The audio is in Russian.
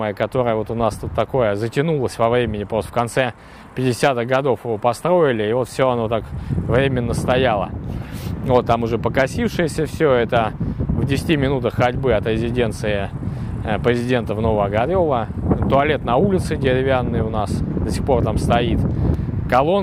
которое вот у нас тут такое затянулось во времени, просто в конце 50-х годов его построили, и вот все оно так временно стояло. Вот там уже покосившееся все, это в 10 минутах ходьбы от резиденции э, президента в Новогорева. Туалет на улице деревянный у нас до сих пор там стоит. Колонки,